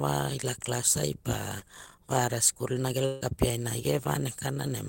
wa ila class ai pa va ara skul na ge laka piaina ai geve va nekana ne